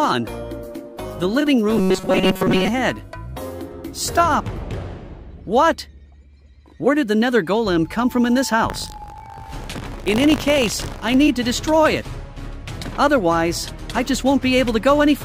on. The living room is waiting for me ahead. Stop! What? Where did the nether golem come from in this house? In any case, I need to destroy it. Otherwise, I just won't be able to go any